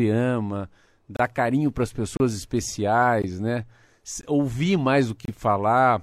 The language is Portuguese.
ama, dar carinho para as pessoas especiais, né? Ouvir mais do que falar,